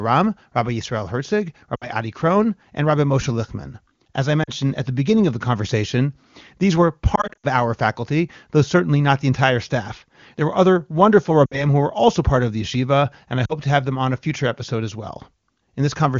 Arram, Rabbi Yisrael Herczeg, Rabbi Adi Krohn, and Rabbi Moshe Lichtman. As I mentioned at the beginning of the conversation, these were part of our faculty, though certainly not the entire staff. There were other wonderful Rabbeim who were also part of the yeshiva, and I hope to have them on a future episode as well. In this